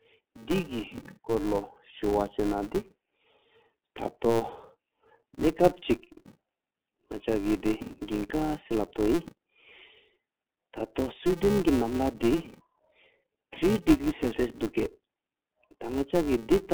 སུའི་ཌེན་གེ་རྣམ་ལ་དེ་ཀེ་སྐོར་ལ་ཤུ་བ་ཆེ་ན་དེ་ཐ་ཐོ་ནག་སྤྲང་བར་སེམས་མ་ཆག་པ་དེ་ གིན་ཀ་སེ་ ལ་སྦྲོད་ཨིན་དེ་ཐ་ཐོ། སུའི་ཌེན་གེ་རྣམ་ལ་དེ་ གསུམ་རྡེགི་རི་འབྲུ་དུ་ཀར། ཐ།